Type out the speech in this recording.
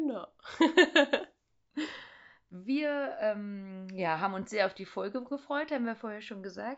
Genau. wir ähm, ja, haben uns sehr auf die Folge gefreut, haben wir vorher schon gesagt.